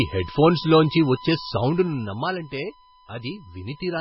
Headphones లోంచి వచ్చే సౌండ్ను నమ్మాలంటే అది విని తీరాలి.